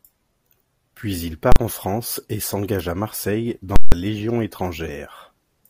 Puis il part en France et s’engage à Marseille dans Légion étrangère.